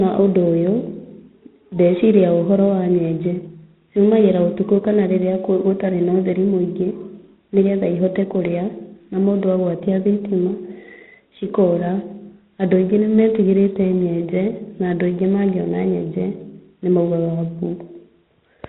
ũndũ ũyũ ndeciria ũhoro wa nyenje, ciumagĩra ũtukũ kana rĩrĩa gũtarĩ na ũtheri mũingĩ, nĩgetha ihote kũrĩa na mũndũ agwatia thitima cikora, andũ aingĩ nĩ metigĩrĩte nyenje na andũ aingĩ mangĩona njenye nĩ maugaga mbu.